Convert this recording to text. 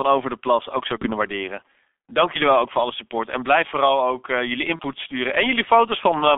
van over de plas ook zo kunnen waarderen. Dank jullie wel ook voor alle support. En blijf vooral ook eh, jullie input sturen. En jullie foto's van eh,